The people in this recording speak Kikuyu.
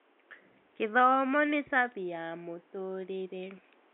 gĩthomo nĩ cabi ya mũtũrire